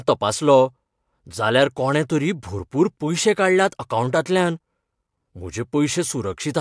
तपासलो, जाल्यार कोणे तरी भरपूर पयशे काडल्यात अकावंटांतल्यान. म्हजे पयशे सुरक्षीत